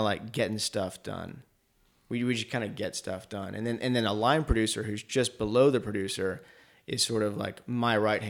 like getting stuff done. We, we just kind of get stuff done, and then and then a line producer who's just below the producer is sort of like my right